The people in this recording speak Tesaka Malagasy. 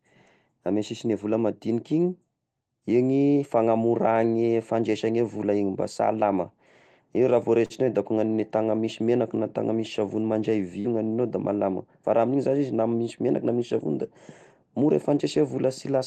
amy sisigny vola madignika igny, igny fagnamorany fandraisagny vola io mba sy halama, io raha vao raisignao da ko agn'ny tana misy megnaka na tana misy savogny mandray vy ny agnao da malama, fa raha amign'igny zashy izy na misy megnaka na misy savogny da mora fandraisa vola sy